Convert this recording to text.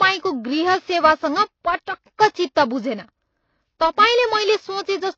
तपाईँको गृह सेवासँग पटक्क चित्त बुझेन। तपाईँले मैले सोचेजस्तो